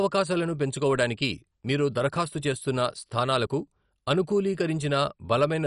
అవకాశాలను పెంచుకోవడానికి, మీరు దరఖాస్తు చేస్తున్న స్థానాలకు అనుకూలీకరించిన బలమైన